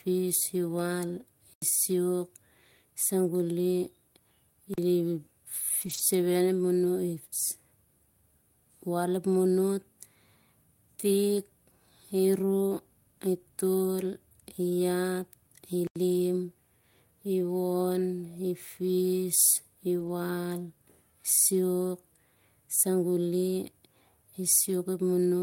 ifis, iwal. isiok. iwal ep bonot wal ep bonot ap i tik, iruh, itol, ihat. ilim. iwon ifis iwal. isiok, iwal ep bonot wal ep bonot ap i tik, iruh. itol, ihat, ilim. iwon ifis, iwal, isiok. isiok ep bonot